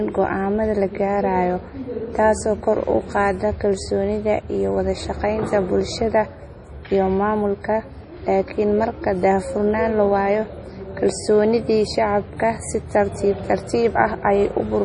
go’aamada la gaarayo, taasoo kor u qaadda kalsoonida iyo wada shaqeynta bulshada iyo maamulka. Laakiin marka daahfurnaan la waayo, kalsoonidii shacabka si tartiib tartiib ah ayay u